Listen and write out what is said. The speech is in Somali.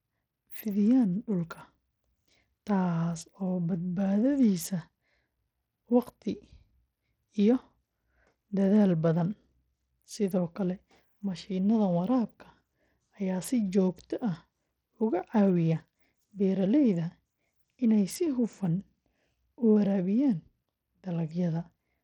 fidiyaan dhulka, taas oo badbaadisa wakhti iyo dadaal badan. Sidoo kale, mashiinada waraabka ayaa si joogto ah uga caawiya beeralayda inay si hufan u waraabiyaan dalagyada,